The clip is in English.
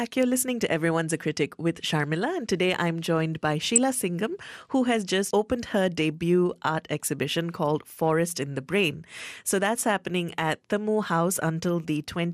back. You're listening to Everyone's a Critic with Sharmila, and today I'm joined by Sheila Singham, who has just opened her debut art exhibition called Forest in the Brain. So that's happening at Temu House until the